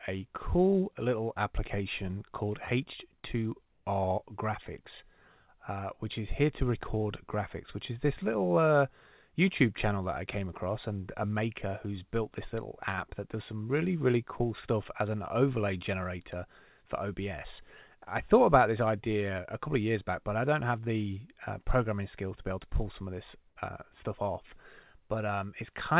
a cool little application called H2R Graphics, uh, which is here to record graphics, which is this little uh, YouTube channel that I came across and a maker who's built this little app that does some really, really cool stuff as an overlay generator for OBS. I thought about this idea a couple of years back, but I don't have the uh, programming skills to be able to pull some of this uh, stuff off but um, it's kind